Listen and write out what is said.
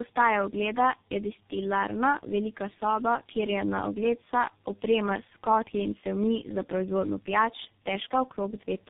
postaja ogleda je destilarna, velika soba, kjer je na ogled vsa oprema s kotli in cevmi za proizvodnjo pijač, težka okrog dve